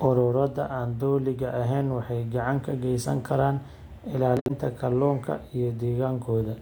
Ururada aan dowliga ahayn waxay gacan ka geysan karaan ilaalinta kalluunka iyo deegaankooda.